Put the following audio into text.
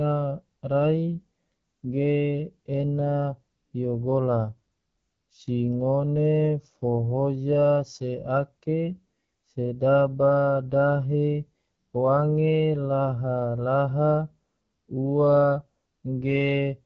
rai ge ena yo gola, si ngone fo hoja se ake sedaba dahe wange laha-laha ua ge